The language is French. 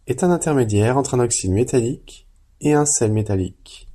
est un intermédiaire entre un oxyde métallique et un sel métallique.